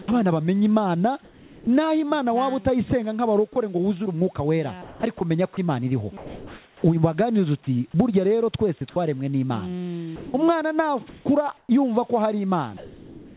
abana bamenya imana n'aho imana waba utayisenga nk'abarokore ngo wuzure umwuka wera ariko umenya ko imana iriho mm. uyu waganiriza uti burya rero twese twaremwe n'imana mm. umwana nakura yumva ko hari imana mm.